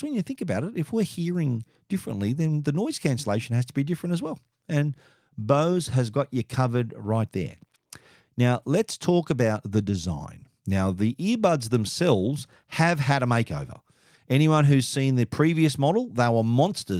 when you think about it, if we're hearing differently, then the noise cancellation has to be different as well. And Bose has got you covered right there. Now, let's talk about the design. Now, the earbuds themselves have had a makeover. Anyone who's seen the previous model, they were monsters,